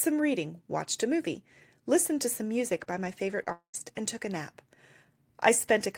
some reading, watched a movie, listened to some music by my favorite artist, and took a nap. I spent a